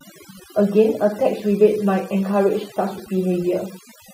again a tax rebate might encourage such behaviour